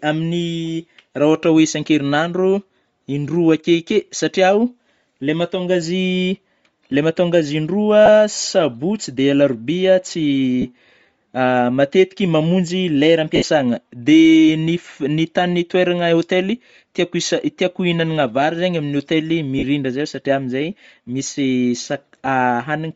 amin'ny raha ohatry oe isankerin'andro, in-droa akeke satrià oh, lay mahatonga azy, ilay mahatonga azy in-droa sabotsy dia alarobia tsy matetiky mamonjy lera ampiasana; dia ny ny tagny toeragna, hotely tiakoisa-tiako ignanana vary zegny amin'ny hotely Mirindra zey; satria amin'izay misy saka- hanigny